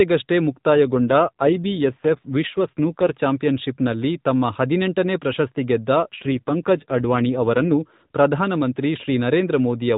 ಮುಕ್ತಾಯಗೊಂಡ ಐಬಿಎಸ್ಎಫ್ ವಿಶ್ವ snooker champion ship ನಲ್ಲಿ ತಮ್ಮ ಹದಿನೆಂಟನೇ ಪ್ರಶಸ್ತಿ ಗೆದ್ದ ಶ್ರೀ ಪಂಕಜ್ ಅಡ್ವಾಣಿ ಅವರನ್ನು ಪ್ರಧಾನಮಂತ್ರಿ ಶ್ರೀ ನರೇಂದ್ರಮೋದಿ